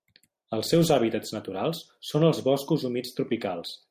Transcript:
Els seus hàbitats naturals són els boscos humits tropicals,